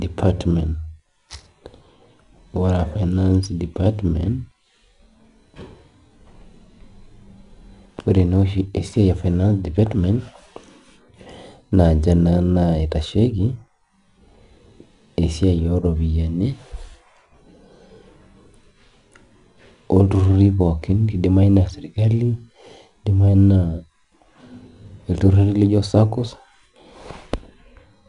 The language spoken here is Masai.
department, ore finance department ore naa oshi esiai e finance department naa nche naa naitsheiki esiai ooropiyiani lturruri pookin, kidimayu naa sirkali kidimayu naa ilturruri lijio saccos